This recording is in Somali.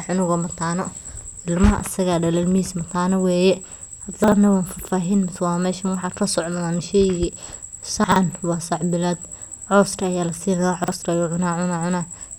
canug oo mataana, ilmaha asaga dhaale, ilmihiis mataano weye ,hadan fafahin kobad meshan waxa kasocdo wan sheegi sacan waa sac bilad, cooska aya lasiin rabaa cooska uu cuna cuna,